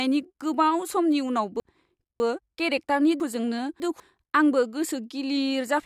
जोबनायनि गोबाव समनि उनावबो केरेक्टारनि दुखुजोंनो आंबो गोसो गिलिर